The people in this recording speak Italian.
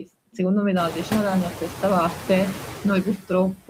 secondo me, da una decina d'anni a questa parte noi purtroppo